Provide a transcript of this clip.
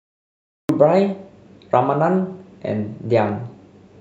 Dhirubhai Ramanand and Dhyan